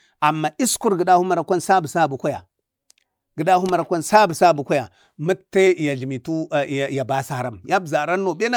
Amma iskur gə ɗahu marakwan sabu sabu kwayan, gu datu marakwan sabu sabu kwaya mattə də ankal. Atujləwu a i a basaram yabzaranno bem